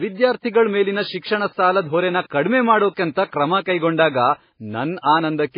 ವಿದ್ಯಾರ್ಥಿಗಳ್ ಮೇಲಿನ ಶಿಕ್ಷಣ ಸಾಲದ್ ಹೊರೆನ ಕಡ್ಮೆ ಮಾಡೋಕಂತ ಕ್ರಮ ಕೈಗೊಂಡಾಗ ನನ್ ಆನಂದಕ್ಕೆ